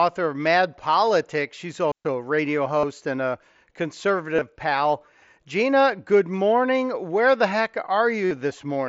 author of Mad Politics. She's also a radio host and a conservative pal. Gina, good morning. Where the heck are you this morning?